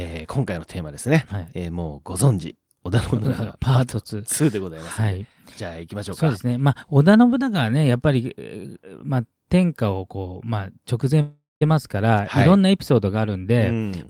えー、今回のテーマですね、はい、えー、もうご存知織田信長パート 2, 2でございます、はいじゃあ行きましょうかそうですねまあ織田信長はねやっぱり、えまあ天下をこう、まあ、直前ますから、はい、いろんなエピソードがあるんで、うん、